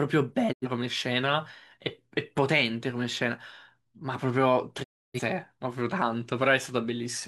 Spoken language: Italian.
proprio bella come scena, è, è potente come scena, ma proprio triste, ma proprio tanto, però è stata bellissima.